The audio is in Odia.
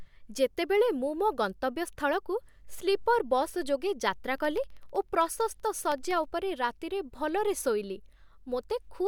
ଯେତେବେଳେ ମୁଁ ମୋ ଗନ୍ତବ୍ୟ ସ୍ଥଳକୁ ସ୍ଲିପର୍ ବସ୍ ଯୋଗେ ଯାତ୍ରା କଲି ଓ ପ୍ରଶସ୍ତ ଶଯ୍ୟା ଉପରେ ରାତିରେ ଭଲରେ ଶୋଇଲି, ମୋତେ